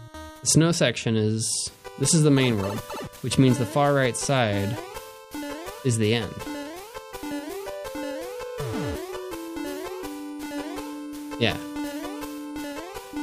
The snow section is... This is the main world, which means the far right side is the end.